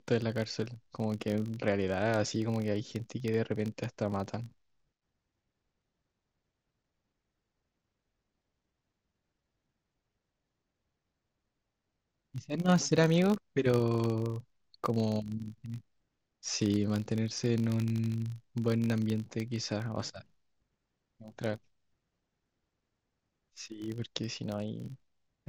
en la cárcel. Como que en realidad, así como que hay gente que de repente hasta matan. Quizás no hacer amigos, pero como sí, mantenerse en un buen ambiente quizás, o sea, otra- sí, porque si no hay, ahí